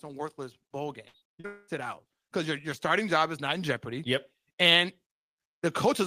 some worthless bowl game. You're sit out because your, your starting job is not in jeopardy. Yep. And the coaches